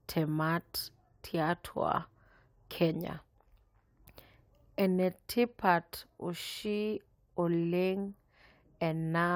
temat tiatua kenya enetipat oshi oleng